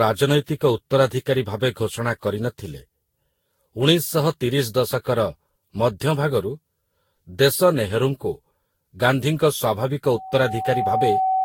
ରାଜନୈତିକ ଉତ୍ତରାଧିକାରୀ ଭାବେ ଘୋଷଣା କରିନଥିଲେ, ଉଣେଇଶ ଶହ ତିରିଶ ଦଶକର ମଧ୍ୟ ଭାଗରୁ ଦେଶ ନେହରୁଙ୍କୁ ଗାନ୍ଧୀଙ୍କ ସ୍ୱାଭାବିକ ଉତ୍ତରାଧିକାରୀ ଭାବେ